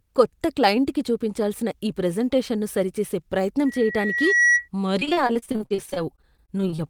కొత్త క్లయింట్కి చూపించాల్సిన ఈ ప్రెజెంటేషన్ను సరిచేసే ప్రయత్నం చేయటానికి మరీ ఆలస్యం చేసావు. నువ్వు